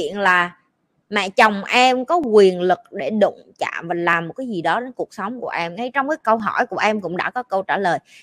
chuyện là mẹ chồng em có quyền lực để đụng chạm và làm một cái gì đó đến cuộc sống của em ngay trong cái câu hỏi của em cũng đã có câu trả lời